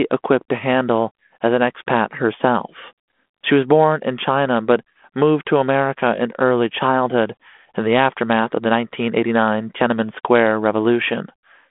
equipped to handle as an expat herself. She was born in China, but moved to America in early childhood in the aftermath of the 1989 Tiananmen Square Revolution.